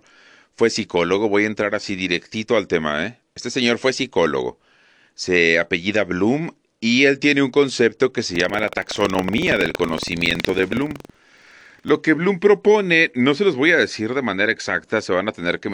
fue psicólogo, voy a entrar así directito al tema, ¿eh? Este señor fue psicólogo. Se apellida Bloom y él tiene un concepto que se llama la taxonomía del conocimiento de Bloom. Lo que Bloom propone, no se los voy a decir de manera exacta, se van a tener que